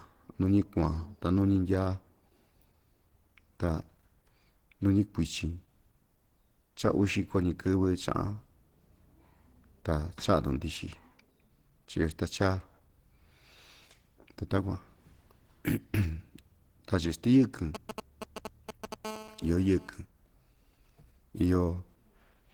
nuñi kuan ta nuñi ndyaa ta nuñi kuichin cha uu xiko‑ñi kɨvɨ chaꞌan ta chaꞌa‑tun ndixi cha iyo xita chaa kachi stiyɨkɨn iyo yɨkɨn iyo